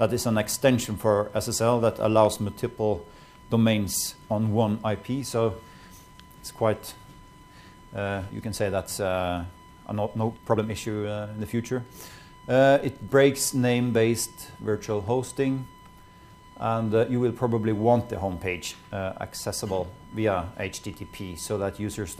That is an extension for SSL that allows multiple domains on one IP. So it's quite uh, you can say that's uh, a no, no problem issue in the future. it breaks name-based virtual hosting, and you will probably want the homepage accessible via HTTP so that users